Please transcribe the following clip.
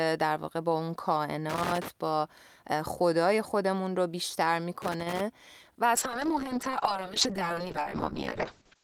در واقع با اون کائنات با خدای خودمون رو بیشتر میکنه و از همه مهمتر آرامش درونی برای ما میاره